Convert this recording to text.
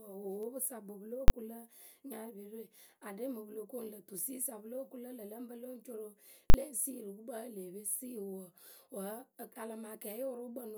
wɔɔ owowopǝ sa ŋpɨ pɨ lóo ku lǝ nyarɩpirǝ we. Aɖɛ mǝŋ pǝ lo koonu lǝ̈ tusiiwǝ sa pǝ lóo ku lǝ ŋlǝ lǝ ŋ pǝ lo ŋ coro le ŋ sii rǝ gukpǝ wǝ́ e lee pe sii wǝ wǝǝ xwǝ́ a la maa kɛɛye wʊrʊkpǝ ŋ no